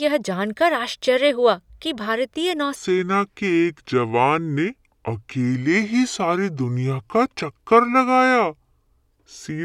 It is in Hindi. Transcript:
यह जान कर आश्चर्य हुआ कि भारतीय नौसेना के एक जवान ने अकेले ही सारी दुनिया का चक्कर लगाया।